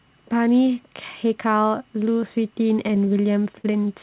Bani Haykal Lu Suitin and William Flint